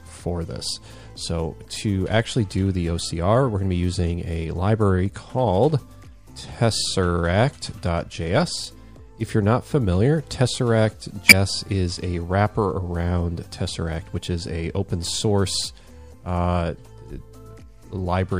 for this. So to actually do the OCR, we're going to be using a library called tesseract.js. If you're not familiar, Tesseract.js is a wrapper around Tesseract, which is a open source uh, library